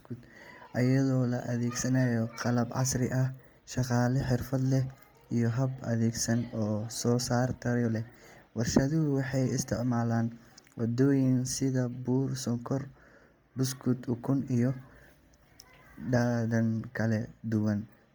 buskud, iyadoo la adeegsanayo qalab casri ah, shaqaale xirfad leh, iyo hab-nidaameysan oo soo saarid tayo leh. Warshaduhu waxay isticmaalaan maaddooyin sida bur, sonkor, subag, ukun, iyo dhadhan kala duwan